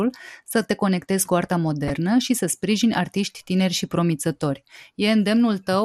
să te conectezi cu arta modernă și să sprijini artiști tineri și promițători. E îndemnul tău